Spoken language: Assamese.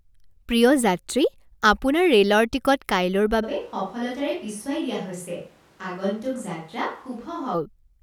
প্ৰিয় যাত্ৰী, আপোনাৰ ৰেল'ৰ টিকট কাইলৈৰ বাবে সফলতাৰে পিছুৱাই দিয়া হৈছে। আগন্তুক যাত্ৰা শুভ হওক!